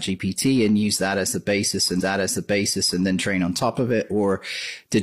ChatGPT and use that as the basis and then train on top of it or did